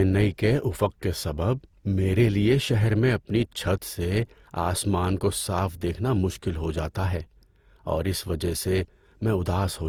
چنئی کے افق کے سبب میرے لیے شہر میں اپنی چھت سے آسمان کو صاف دیکھنا مشکل ہو جاتا ہے اور اس وجہ سے میں اداس ہو